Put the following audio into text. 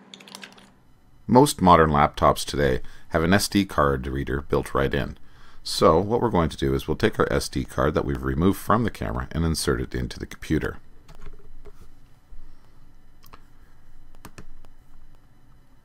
Most modern laptops today have an SD card reader built right in. So what we're going to do is we'll take our SD card that we've removed from the camera and insert it into the computer.